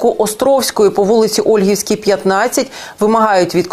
Островської по вулиці Ольгівській, 15, вимагають від